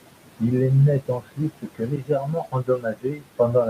Il n'est ensuite que légèrement endommagé pendant la seconde